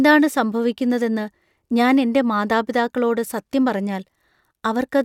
എന്താണ് സംഭവിക്കുന്നതെന്ന് ഞാൻ എന്‍റെ മാതാപിതാക്കളോട് സത്യം പറഞ്ഞാൽ അവർക്ക്